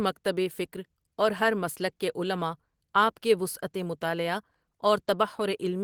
مکتب فکر اور ہر مسلک کے علما آپ کے وسعت مطالعہ اور تبحر علمی